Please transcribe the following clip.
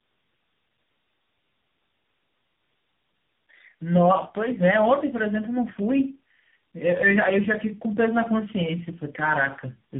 No, pois é, ontem, por exemplo, eu não fui. Eu, eu já, eu já fico com peso na consciência. Falei, caraca, eu